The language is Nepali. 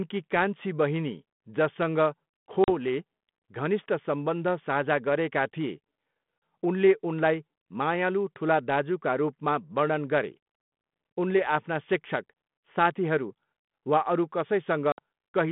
उनकी कान्छी बहिनी, जससँग खोले घनिष्ठ सम्बन्ध साझा गरेका थिए, उनले उनलाई मायालु ठुला दाजुका रूपमा वर्णन गरे, उनले आफ्ना शिक्षक, साथीहरू वा अरू कसैसँग